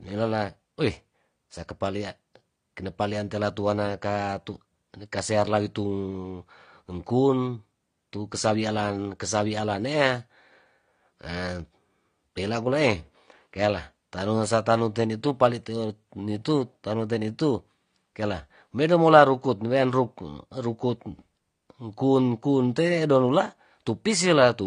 nilola weih sakepalela kine palian telatuana katu kasear lawitung ngkun tu kesawialan kesawialan neaa ahh pela kunae keala tano satanu teni tu pali te palu teoni tu tanoteni tu keala medomularukut nowean ruk rukut kun kun te donula tu pisil la tu